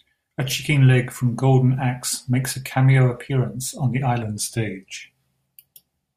A chicken-leg from Golden Axe makes a cameo appearance on the Island stage.